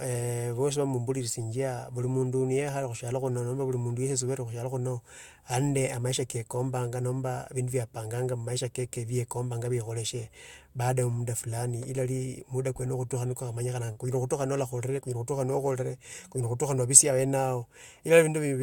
eeh boso nieburishionya. Buli mundu niekhare musibala shino alinande amaisha ke aekombanga nomba ebindu bie apanyanga mumaisha keke kaekombanya baada ya muda fulani. Ila lii muda kweno khotokha anu nyala khutukha nukhurera khutukha nakhurera khutukha nakhulorire kho khutukha nobiosa we nawe ila ebindu ibyo